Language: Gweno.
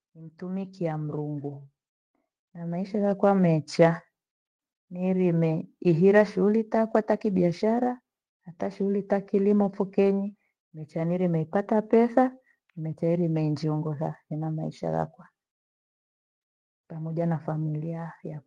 nimtumikia Mrungu. Na maisha yakwa mecha niirime ihira shughuli takwa ta kibiashara hata shughuli takilimo fukenyi necha nirime ipata pesa mechairime injiongoza ena maisha vakwa. Pamoja na familia yakwa